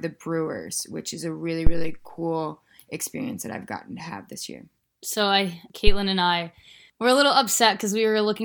the Brewers, which is a really, really cool experience that I've gotten to have this year. So I, Kaitlin and I, were a little upset because we were looking